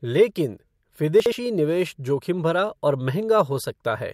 लेकिन, विदेशी निवेश जोखिम भरा और महँगा हो सकता है।